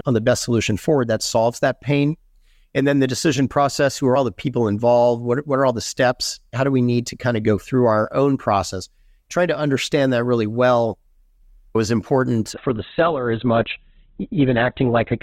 on the best solution forward that solves that pain? And then the decision process who are all the people involved? What, what are all the steps? How do we need to kind of go through our own process? Trying to understand that really well was important for the seller as much, even acting like a